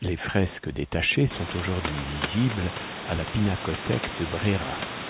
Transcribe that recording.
Les fresques détachées, sont aujourd’hui visibles à la Pinacothèque de Brera.